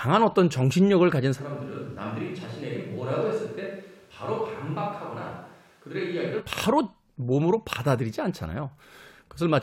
강한 어떤 정신력을 가진 사람들은 남들이 자신에게 뭐라고 했을 때 바로 반박하거나 그들의 이야기를 바로 몸으로 받아들이지 않잖아요. 그것을 마치